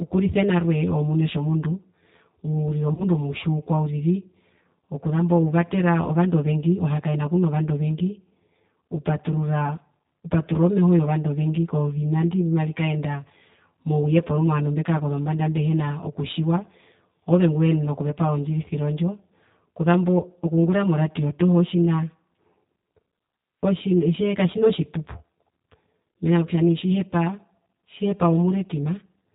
ukurisa enarwee omuni otjomundu urira omundu omutjiukwa uriri okuzambo uvatera ovandu ovendu ovengi uhakaena kuna ovandu ovengi upaturura upaturura omeho wovandu ovengi kovina mbimavikaenda mouye mbekaa kozombanda mbehena okutjiwa ove nguyenena okuvepa ondjivisiro ndjo okuzambo okungura moradio toho otjina otjina hitje katjina otjipupu mena rokutja nai tjihepa tjihepa omuretima.